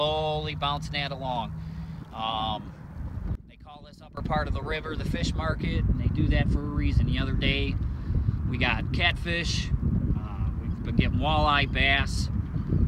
slowly bouncing that along. Um, they call this upper part of the river the fish market, and they do that for a reason. The other day, we got catfish, uh, we've been getting walleye, bass,